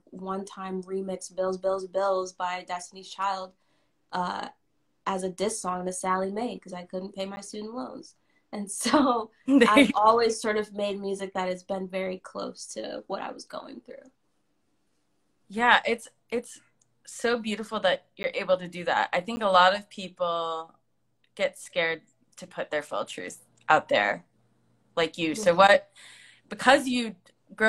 one time remixed Bills Bills Bills by Destiny's Child uh, as a diss song to Sallie Mae because I couldn't pay my student loans. And so I've always sort of made music that has been very close to what I was going through. Yeah, it's it's so beautiful that you're able to do that. I think a lot of people get scared to put their full truth out there like you. Mm-hmm. So what because you